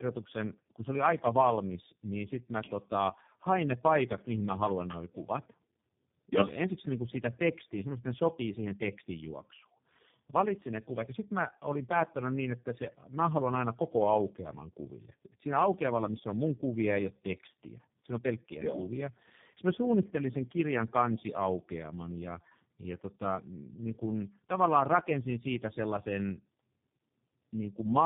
käsikirjoituksen, kun se oli aika valmis, niin sitten mä tota, hain ne paikat, mihin mä haluan nuo kuvat. Joo. Ja ensiksi niin kuin sitä tekstiin, semmoiset ne sopii siihen tekstin juoksuun. Valitsin ne kuvat ja sitten mä olin päättänyt niin, että se, mä haluan aina koko aukeaman kuville. Et siinä aukeamalla, missä on mun kuvia, ei ole tekstiä. Siinä on pelkkiä Joo. kuvia. Sitten mä suunnittelin sen kirjan aukeaman ja ja tota, niin kun, tavallaan rakensin siitä sellaisen niin kuin